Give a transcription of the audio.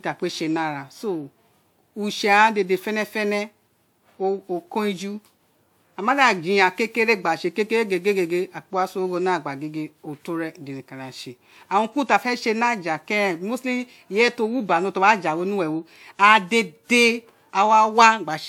a kpe se ni ara so use ghan dede fene fene okon we eju to i o ma da ji yan gba se kekere gege aghan kpe wa soro ni eyin gba gin oto re dede ka da se urun ki urun ti a fe se ni aja ni uwe mostly ireye ti o wi una ti o wi aja ni uwe we aghan dede awe wa gba si